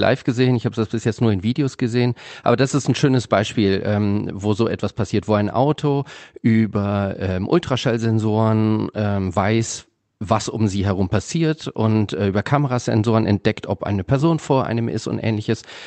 live gesehen, ich habe das bis jetzt nur in Videos gesehen, aber das ist ein schönes Beispiel, ähm, wo so etwas passiert, wo ein Auto Auto über ähm, Ultraschallsensoren ähm, weiß, was um sie herum passiert und äh, über Kamerasensoren entdeckt, ob eine Person vor einem ist und ähnliches.